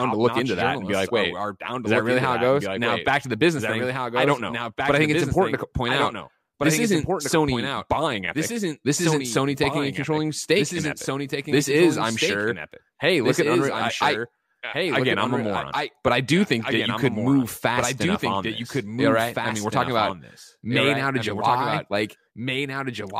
top notch journalists are, are down to look into that and be like, wait, is that really how it goes? Now, back to the business thing, I don't know. But I think it's important to point out this isn't Sony buying Epic. This isn't Sony taking a controlling stake in Epic. This is, I'm sure, hey, look at Unreal. I, I uh, again, I'm a moron, but I do think that you could move fast enough on this. All right. I mean, we're talking about May now to